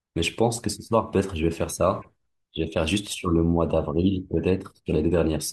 Mais je pense que ce soir, peut-être, je vais faire ça. Je vais faire juste sur le mois d'avril, peut-être, sur les deux dernières